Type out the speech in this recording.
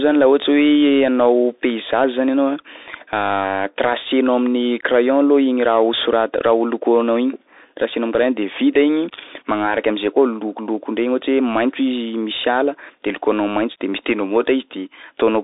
zany laha ohatsy hoe hanao paysage zany ianao a, tracenao amin'ny crayon aloha igny raha ho sorata- raha ho lokoanao, tracenao am'crayon de vita igny magnaraky am'zay koa lokolokony regny ohatsy hoe maitso izy misy ala de lokoanao maitso de misy tendrombohitra izy de ataonao